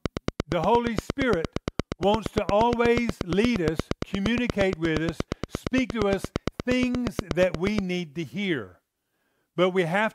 the Holy Spirit wants to always lead us, communicate with us, speak to us things that we need to hear. But we have